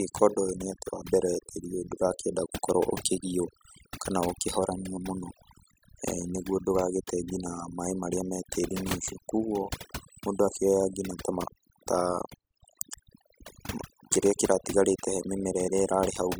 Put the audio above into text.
ũgĩka ũndũ ũyũ nĩ atĩ wa mbere tĩri ũyũ ndũrakĩenda gũkorwo ũkĩgio kana ũkĩhoranio mũno nĩguo ndũgagĩte nginya maĩ marĩa me tĩri-inĩ ũcio kogũo mũndũ akĩoya nginya ta kĩrĩa kĩratigarĩte he mĩmera ĩrĩa ĩrarĩ hau